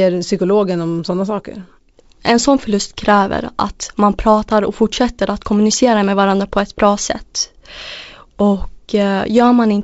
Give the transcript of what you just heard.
psykologen om sådana saker? En sån förlust kräver att man pratar och fortsätter att kommunicera med varandra på ett bra sätt. Och eh, gör man